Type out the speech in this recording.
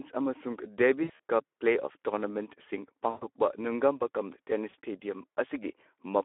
ꯑꯃꯁꯨꯡ Davis cup play of ꯇꯣꯔꯅꯥꯃꯦꯟꯠꯁꯤꯡ ꯄꯥꯡꯊꯣꯛꯄ ꯅꯨꯡꯒꯝꯕꯛꯀꯝ ꯇꯦꯅꯤꯁ ꯁ꯭ꯇꯦꯗꯤꯌꯝ ꯑꯁꯤꯒꯤ